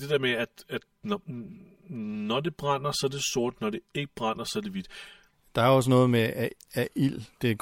det der med, at, at når, når det brænder, så er det sort. Når det ikke brænder, så er det hvidt. Der er også noget med, at, at ild, det